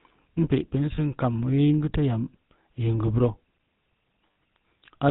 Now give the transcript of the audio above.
pe pensə kam n yingətə yam yinguprə a